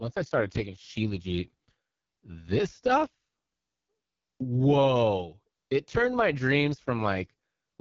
once I started taking Shilajit, this stuff, whoa! It turned my dreams from like